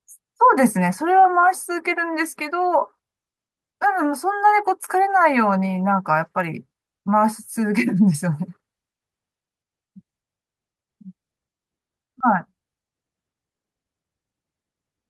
そうですね。それは回し続けるんですけど、多分そんなにこう疲れないようになんかやっぱり回し続けるんですよはい。